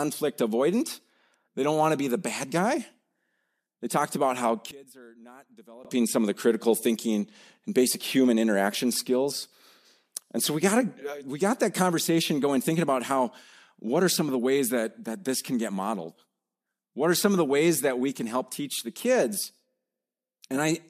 conflict avoidant they don't want to be the bad guy they talked about how kids are not developing some of the critical thinking and basic human interaction skills and so we got uh, we got that conversation going, thinking about how what are some of the ways that that this can get modeled? What are some of the ways that we can help teach the kids? And I